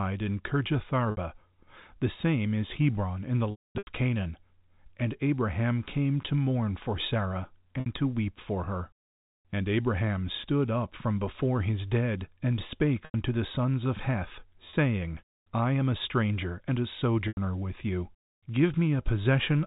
in Kirjatharba, the same is Hebron in the land of Canaan. And Abraham came to mourn for Sarah, and to weep for her. And Abraham stood up from before his dead, and spake unto the sons of Heth, saying, I am a stranger and a sojourner with you. Give me a possession